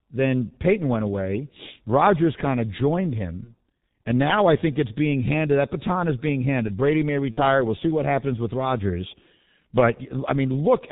Then Peyton went away. Rodgers kind of joined him. And now I think it's being handed, that baton is being handed. Brady may retire. We'll see what happens with Rodgers. But, I mean, look